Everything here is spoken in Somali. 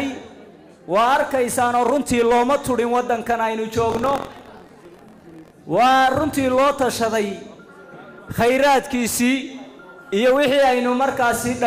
waa arkaysaanoo runtii looma tudhin waddankan aynu joogno waa runtii loo tashaday khayraadkiisii iyo wixii aynu markaasi